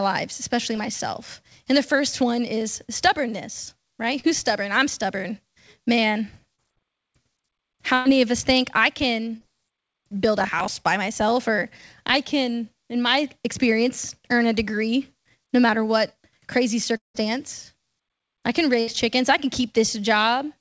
lives, especially myself. And the first one is stubbornness, right? Who's stubborn? I'm stubborn. Man, how many of us think I can build a house by myself or I can, in my experience, earn a degree no matter what crazy circumstance? I can raise chickens. I can keep this job.